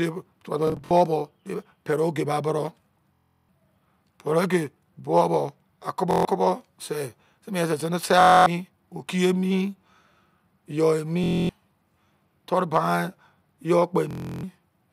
yo bo po bo pere oge ba boro pere oge bo bu akobo akobo se, zine ye zine se emi oki emi yo emi toro ban yo kpe emi